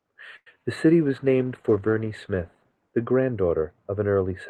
The city was named for Vernie Smith, the granddaughter of an early